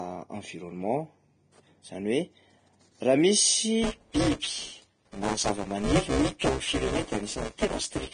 environement, zany hoe raha misy biby na zava-maniry miditra ao am'fireneny de anisany tena strikta